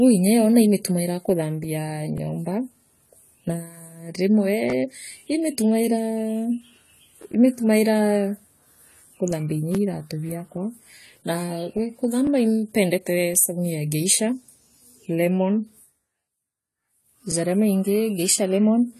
nguu nyayo naimitumairaa kuthambia nyombaa naa rimwe intumaira imitumairaa kuthaambia nyaa iratu biakwa naa kuthamba ii impendete sabuni ee geisha lemon jaria maingi geisha lemon